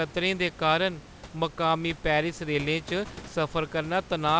दे कारण मकामी पेरिस रेलें च सफर करना